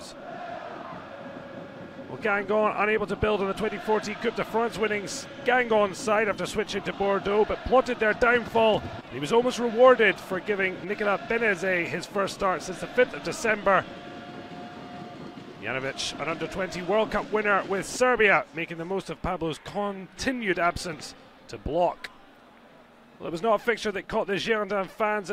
Well, Guingamp unable to build on the 2014 Coupe de France winning Guingamp side after switching to Bordeaux, but plotted their downfall. He was almost rewarded for giving Nicolas Benezet his first start since the 5th of December. Jovanovic, an under 20 World Cup winner with Serbia, making the most of Pablo's continued absence to block. Well, it was not a fixture that caught the Girondin fans'